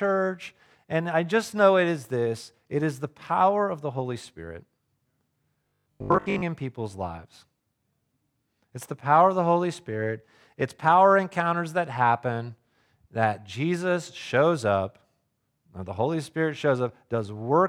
church? And I just know it is this it is the power of the Holy Spirit working in people's lives. It's the power of the Holy Spirit it's power encounters that happen that Jesus shows up, the Holy Spirit shows up, does work